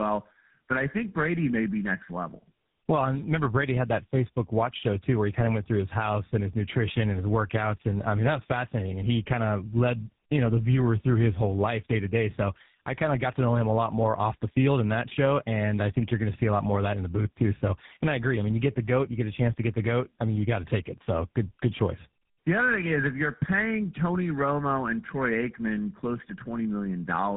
well, but I think Brady may be next level. Well, and remember Brady had that Facebook watch show too, where he kind of went through his house and his nutrition and his workouts, and I mean that was fascinating. And he kind of led you know the viewer through his whole life day to day. So I kind of got to know him a lot more off the field in that show, and I think you're going to see a lot more of that in the booth too. So, and I agree. I mean, you get the goat, you get a chance to get the goat. I mean, you got to take it. So good, good choice. The other thing is, if you're paying Tony Romo and Troy Aikman close to $20 million,